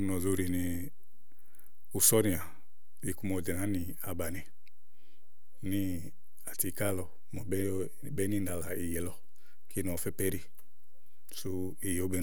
nɔ zóɖi ni ùú sɔnìà iku ma ɔwɔ dò nàáa àbàni. míì àtiká lɔ màáké bèé ni làlà ìyè lɔ, kíni ɔwɔ fé pèéɖì, kíni sú ìyè ówó bèé